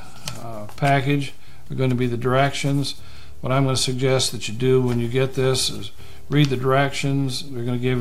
uh, package are going to be the directions. What I'm going to suggest that you do when you get this is read the directions. They're going to give